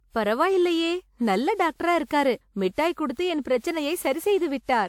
பரவாயில்லையே, நல்ல டாக்டரா இருக்காரு. மிட்டாய் கொடுத்து என் பிரச்சனையை சரி செய்து விட்டார்.